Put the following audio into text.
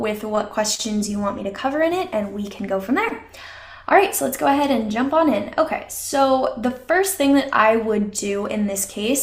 with what questions you want me to cover in it and we can go from there. All right, so let's go ahead and jump on in. Okay, so the first thing that I would do in this case